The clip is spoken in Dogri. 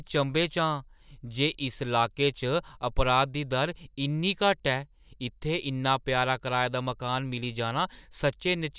चंभे च आं जे इस लाके च अपराध दी दर इन्नी घट्ट ऐ! इत्थै इन्ना प्यारा कराए दा मकान मिली जाना सच्चैं